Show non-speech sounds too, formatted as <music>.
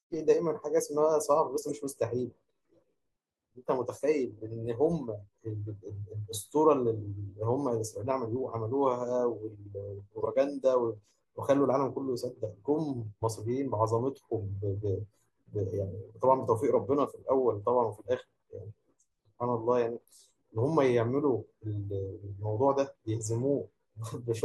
في دايما حاجه اسمها صعب بس مش مستحيل انت متخيل ان هم ال- ال- ال- الاسطوره اللي هم الاسرائيليين عملوها عملوها والبروباجندا و- وخلوا العالم كله يصدق جم مصريين بعظمتهم ب... ب... ب... يعني طبعا بتوفيق ربنا في الاول طبعا وفي الاخر يعني سبحان الله يعني ان هم يعملوا ال- الموضوع ده يهزموه <laughs> بشويه